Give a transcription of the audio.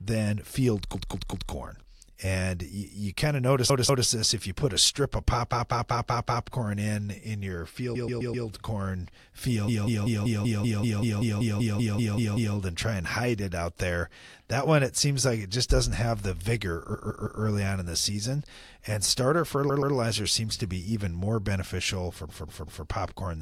than field corn. And you, you kind of notice this if you put a strip of popcorn in in your field corn field and try and hide it out there. That one it seems like it just doesn't have the vigor early on in the season. And starter fertilizer seems to be even more beneficial for popcorn